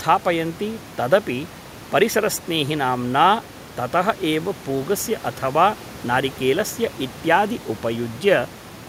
स्थापयन्ति तदपि परिसरस्नेहि नाम्ना ततः एव पूगस्य अथवा नारिकेलस्य इत्यादि उपयुज्य